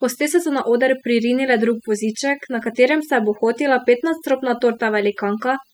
hostese so na oder pririnile drug voziček, na katerem se je bohotila petnadstropna torta velikanka,